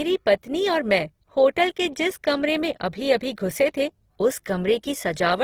पत्नी और मैं होटल के जिस कमरे में अभी अभी घुसे थे उस कमरे की सजावट